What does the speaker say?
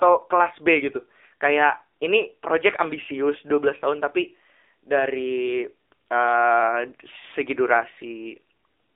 atau kelas B gitu. Kayak ini project ambisius 12 tahun tapi dari uh, segi durasi